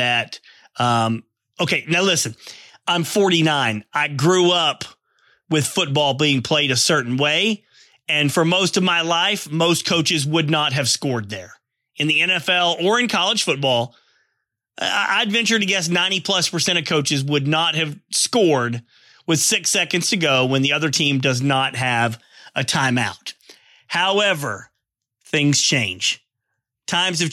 that. Um, okay, now listen, I'm 49. I grew up with football being played a certain way. And for most of my life, most coaches would not have scored there in the NFL or in college football. I'd venture to guess 90 plus percent of coaches would not have scored with six seconds to go when the other team does not have a timeout. However, things change. Times have